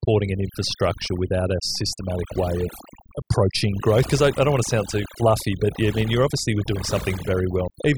supporting an infrastructure without a systematic way of approaching growth? Because I, I, don't want to sound too fluffy, but yeah, I mean, you obviously were doing something very well. Even